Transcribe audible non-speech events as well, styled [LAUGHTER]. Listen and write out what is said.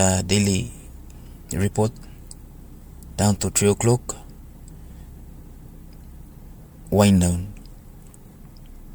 [HESITATION] deili ripot daon tu tri- oklok wain daon, [HESITATION]